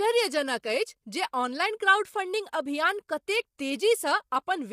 आश्चर्यजनक अछि जे ऑनलाइन क्राउडफंडिंग अभियान कतेक तेजीसँ अपन